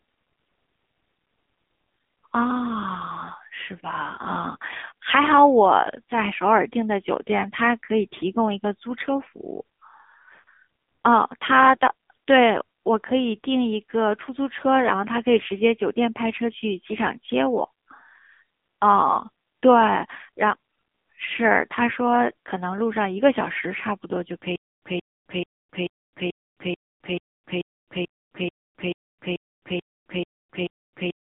啊，是吧？啊，还好我在首尔订的酒店，它可以提供一个租车服务。啊，他的，对，我可以订一个出租车，然后他可以直接酒店派车去机场接我。啊，对，然是他说可能路上一个小时差不多就可以